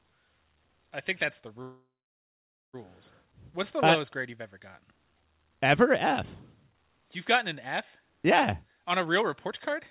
I think that's the rules. What's the uh, lowest grade you've ever gotten? Ever F. You've gotten an F? Yeah. On a real report card?